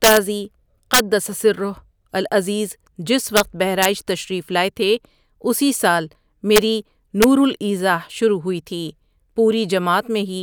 استاذی قدس سرہٗ العزیز جس وقت بہرائچ تشریف لائے تھے، اسی سال میری نور الایضاح شروع ہوئی تھی، پوری جماعت میں ہی